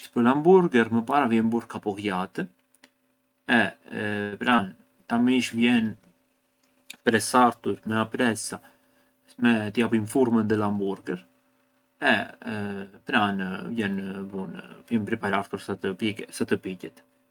pë l’hamburgher mëpara vjen burë kapulljat e pranë këta mishë vjën pressartur me a pressa të japjën furmën di l’hamburgher, e pran vjen vun- priparartur sa të piqet.